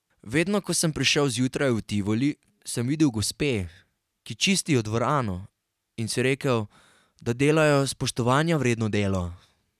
Vedno, ko sem prišel zjutraj v Tivoli, sem videl gospe, ki čistijo dvorano, in si rekel, da delajo spoštovanja vredno delo.